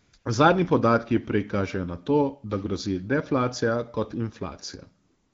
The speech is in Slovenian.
Zadnji podatki prej kažejo na to, da grozi deflacija kot inflacija.